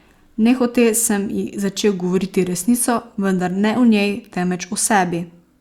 Nehote sem ji začel govoriti resnico, vendar ne o njej, temveč o sebi.